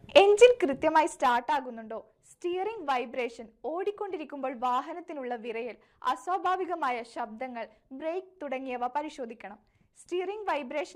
engine കൃത്യമായി സ്റ്റാർട്ടാകുന്നുണ്ടോ steering vibration ഓടിക്കൊണ്ടിരിക്കുമ്പോൾ വാഹനത്തിനുള്ള വിറയൽ അസ്വാഭാവികമായ ശബ്ദങ്ങൾ ബ്രേക്ക് തുടങ്ങിയവ പരിശോധിക്കണം സ്റ്റിയറിംഗ് വൈബ്രേഷൻ